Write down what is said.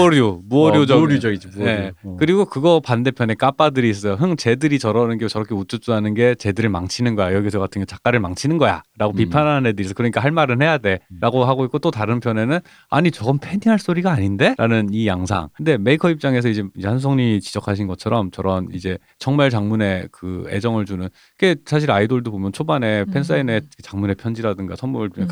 무어류 무어류적 어, 무어류적이지 무어류 네. 예. 어. 그리고 그거 반대편에 까빠들이 있어요 흥 쟤들이 저러는 게 저렇게 우쭈쭈하는 게 쟤들을 망치는 망치는 거야. 여기서 같은 경우 작가를 망치는 거야. 라고 음. 비판하는 애들이 있어. 그러니까 할 말은 해야 돼. 음. 라고 하고 있고 또 다른 편에는 아니 저건 팬티할 소리가 아닌데? 라는 이 양상. 근데 메이커 입장에서 이제 한성이 지적하신 것처럼 저런 이제 정말 장문의 그 애정을 주는 그게 사실 아이돌도 보면 초반에 음. 팬사인회 장문의 편지라든가 선물 음.